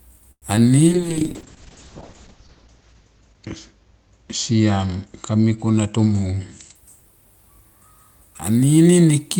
anini siam kami, kona tomung, anini ne